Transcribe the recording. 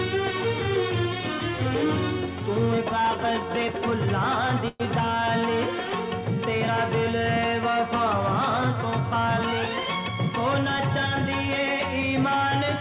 तू कागज दे दी डाली तेरा दिल वफावा तो खाली सोना चांदी ईमान